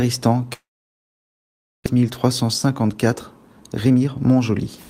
Caristan, mille trois cent cinquante-quatre Remire-Montjoly